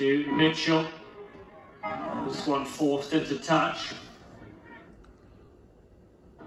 to Mitchell. This one forced it to touch.